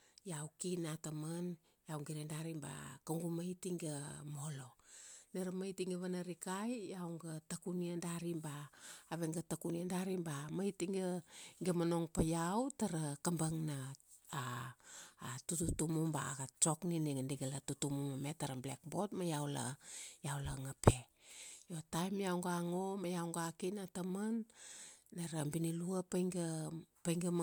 iau ki nataman, iau gire dari ba kaugu mait iga molo. Na ra mait iga vanarikai iau ga, takunia dari ba, avega takunia dari ba, mait iga monong pa iau tara kabang na, a tututumu ba chalk nina di ga la tutumu mame tara blackboard ma iau la, iau la angape. Io taim iau ga ngo ma iau ga ki nataman, na ra binilua pai ga, pai ga